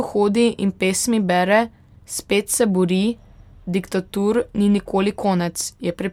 hodi in pesmi bere, spet se bori, diktatur ni nikoli konec, je